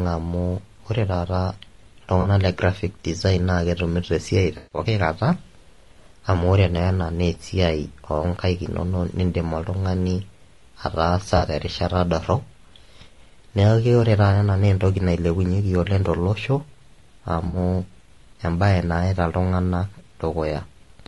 amu ore taa iltung`anak le graphic design naa ketumito esiai poki kata , amu ore naa ena naa esiai oo nkaik inonok naa in`dim naa oltung`ani ataasa te rishata dorrop. Niaku ore taata ena naa entoki nailepunyieki to losho amu em`bae nayaita iltung`anak dukuya.